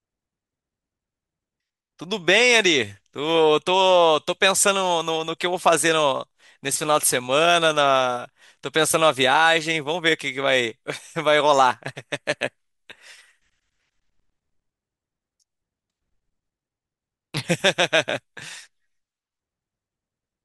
Tudo bem, Ari? Tô, tô, tô pensando no, no que eu vou fazer no- nesse final de semana. Na, tô pensando na viagem. Vamos ver o que, que vai, vai rolar.